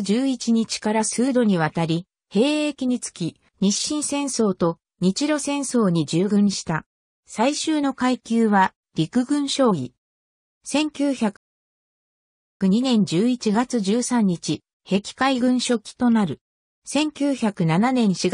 11日から数度にわたり、兵役につき、日清戦争と日露戦争に従軍した。最終の階級は陸軍将棋。1902年11月13日、壁海軍初期となる。1907年4